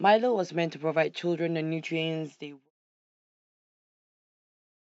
milo was meant to provide children the nutrients they were not getting in their daily diet